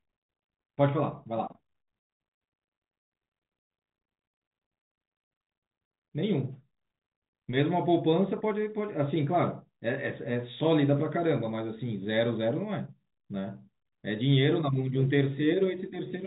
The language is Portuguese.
Pode falar, vai lá. Nenhum. Mesmo a poupança pode, pode, assim, claro, é, é, é sólida pra caramba, mas assim, zero, zero não é, né? É dinheiro na mão de um terceiro, esse terceiro